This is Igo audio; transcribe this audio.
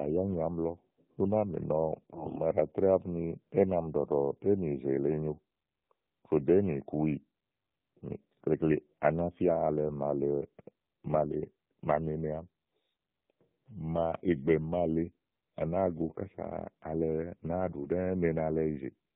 zàyi ányì àámi lɔ ú nàa mìnɔ ɔ̀mì màa ɖàa trɛ́ɛ̀ ámi ni é nàmi ɖɔ̀ɖɔ éè nì zè lèe nyo fò dò éènìkuyìì. klekle, á ná fía alɛ màa lèe, màa nene àámi màa ìgbè màa lèe à nàáa go kása alɛ nàáaɖù ɖɛ́ɛ́ kása nene ìzè